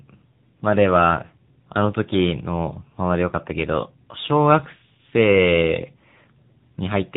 までは、あの時のままでよかったけど、小学生に入って